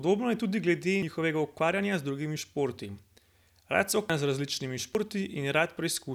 Podobno je tudi glede njegovega ukvarjanja z drugimi športi: 'Rad se ukvarjam z različnimi športi in rad preizkušam